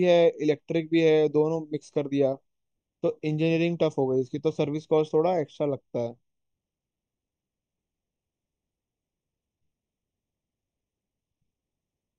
है इलेक्ट्रिक भी है दोनों मिक्स कर दिया तो इंजीनियरिंग टफ हो गई इसकी तो सर्विस कॉस्ट थोड़ा एक्स्ट्रा लगता है